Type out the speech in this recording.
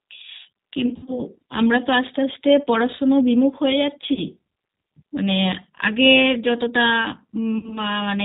কিন্তু আমরা তো আস্তে আস্তে পড়াশুনো বিমুখ হয়ে যাচ্ছি মানে আগে যতটা উম, মা- মানে